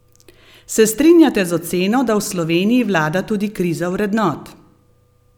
Se strinjate z oceno, da v Sloveniji vlada tudi kriza vrednot?